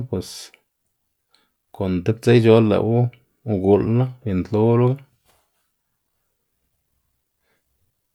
pos kon tib dze ic̲h̲ol lë'wu ugu'l- la uyu'nntoluga.